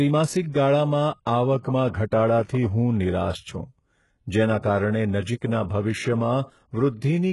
ત્રિમાસિક ગાળામાં આવકમાં ઘટાડાથી હું નિરાશ છું, જેના કારણે નજીકના ભવિષ્યમાં વૃદ્ધિની